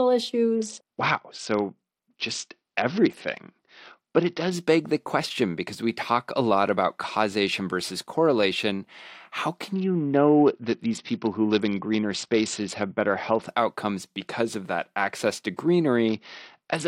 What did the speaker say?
issues. Wow. So just everything. But it does beg the question because we talk a lot about causation versus correlation. How can you know that these people who live in greener spaces have better health outcomes because of that access to greenery as